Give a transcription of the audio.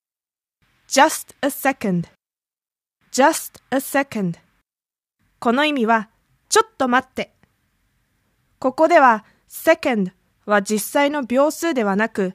Just a second Just a second この意味はちょっと待って。ここでは second は実際の秒数ではなく